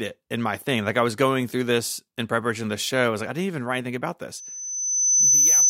it in my thing. Like I was going through this in preparation of the show. I was like, I didn't even write anything about this. The Apple